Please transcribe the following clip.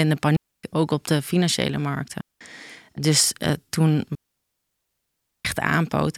blinde paniek. Ook op de financiële markten. Dus eh, toen was echt aanpoten